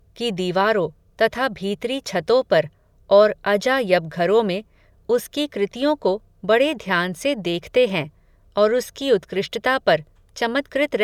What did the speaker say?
की दीवारो, तथा भीतरी छतो पर, और अजा यबघरो में, उसकी कृतियो को, बड़े ध्यान से देखते हैं, और उसकी उत्कृष्टता पर, चमत्कृत